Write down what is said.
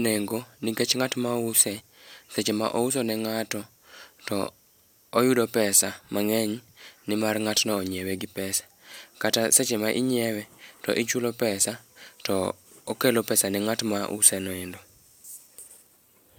nengo nikech ng'at mause seche ma ouso ne ng'ato oyudo pesa mang'eny nimar ng'atno onyiewe gi pesa. Kata seche ma inyiewe to ichulo pesa to okelo pesa ne ng'at mauseno endo.